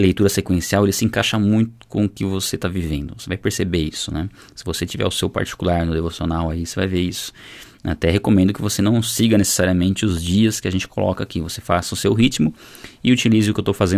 leitura sequencial, ele se encaixa muito com o que você está vivendo. Você vai perceber isso, né? Se você tiver o seu particular no devocional aí, você vai ver isso. Até recomendo que você não siga necessariamente os dias que a gente coloca aqui. Você faça o seu ritmo e utilize o que eu estou fazendo